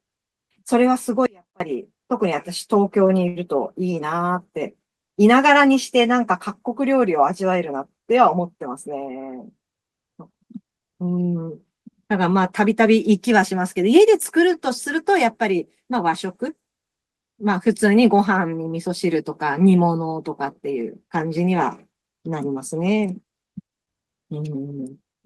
それはすごぱり、特に私東京にいるといいなーって、いながらにしてなんか各国料理を味わえるなっては思ってますね。うん。だからまあ、たびたび行きはしますけど、家で作るとすると、やっぱり、まあ和食、まあ普通にご飯に味噌汁とか煮物とかっていう感じにはなりますね。うん。